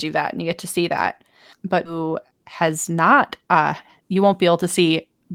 do that and you get to see that. But who has not, uh, you won't be able to see